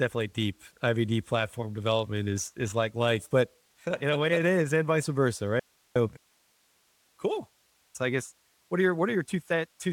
definitely deep ivd platform development is is like life but in a way it is and vice versa right so cool so i guess what are your What are your two th- two